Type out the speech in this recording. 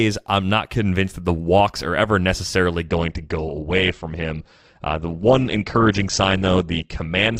I'm not convinced that the walks are ever necessarily going to go away from him. Uh, the one encouraging sign, though, the command